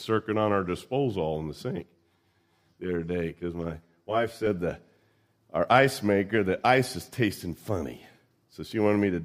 circuit on our disposal in the sink the other day because my wife said that our ice maker, the ice is tasting funny. So she wanted me to